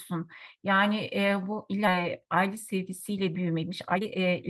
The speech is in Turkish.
musun? Yani e, bu ileride e, aile sevgisiyle büyümemiş, aile e,